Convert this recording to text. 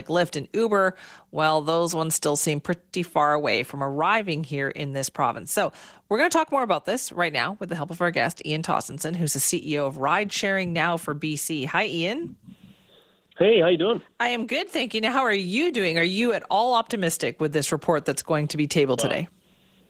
Lyft and Uber, well, those ones still seem pretty far away from arriving here in this province. So we're going to talk more about this right now with the help of our guest, Ian Tostenson, who's the CEO of Ride Sharing Now for BC. Hi, Ian. Hey, how you doing? I am good, thank you. Now, how are you doing? Are you at all optimistic with this report that's going to be tabled well, today?